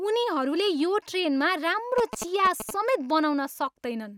उनीहरूले यो ट्रेनमा राम्रो चिया समेत बनाउन सक्तैनन्!